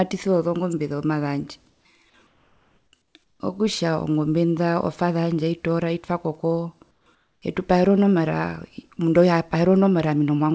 erumatisiwa ozongombe zo mother yandje okutja ozongombe nda o father yandje aitoora aitwako koo etupahere onomora omundu auhe apaherwa onomora ami nomwangu